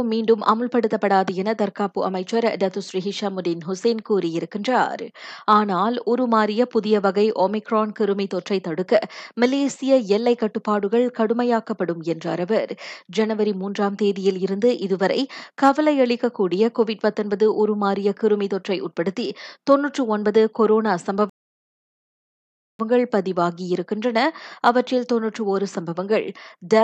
மீண்டும் அமுல்படுத்தப்படாது என தற்காப்பு அமைச்சர் டத்துஸ்ரீ ஹிஷாமுதீன் ஹுசேன் கூறியிருக்கின்றார் ஆனால் உருமாறிய புதிய வகை ஒமிக்ரான் கிருமி தொற்றை தடுக்க மலேசிய எல்லை கட்டுப்பாடுகள் கடுமையாக்கப்படும் என்றார் அவர் ஜனவரி மூன்றாம் தேதியில் இருந்து இதுவரை கவலையளிக்கக்கூடிய கோவிட் உருமாறிய கிருமி தொற்றை உட்படுத்தி தொன்னூற்று ஒன்பது கொரோனா சம்பவங்கள் பதிவாகியிருக்கின்றன அவற்றில் தொன்னூற்று ஒரு சம்பவங்கள்